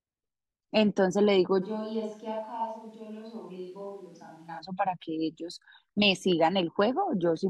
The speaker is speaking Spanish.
Entonces le digo yo, ¿y es que acaso yo los obligo, los amenazo para que ellos me sigan el juego? Yo